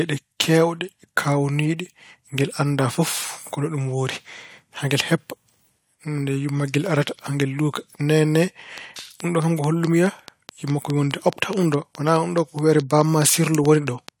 geɗe keewɗe, kaawniiɗe. Ngel anndaa fof no ɗum woori. Angel heppa nde yumma maggel arata angel luuka «neenee, unɗoo kam ko hollum ya?» Yumma makko wiyi « a oppataa unɗoo, wona unɗoo ko huɓeere baaba ma sirlu woni ɗo.